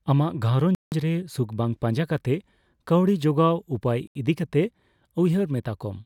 ᱟᱢᱟᱜ ᱜᱷᱟᱨᱚᱧᱡᱨᱮ ᱥᱩᱠ ᱵᱟᱝ ᱯᱟᱸᱡᱟ ᱠᱟᱛᱮ ᱠᱟᱹᱣᱰᱤ ᱡᱚᱜᱟᱣ ᱩᱯᱟᱹᱭ ᱤᱫᱤ ᱠᱟᱛᱮ ᱩᱭᱦᱟᱹᱨ ᱢᱮᱛᱟ ᱠᱚᱢ ᱾